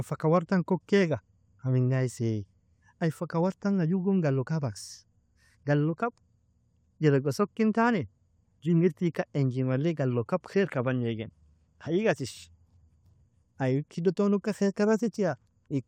fa kawartang kok kaiga fa ming aisea? Ai fa kawrtanga ju gon galokab angs. Galokab jelwga sokkin tani, ju ingir tigkan, inji malle galokab khairka bagne igna, ha igatish ai hidoton ukka khairka aratichia?